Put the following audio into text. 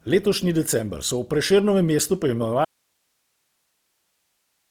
Letošnji december so v Prešernovem mestu poimenovali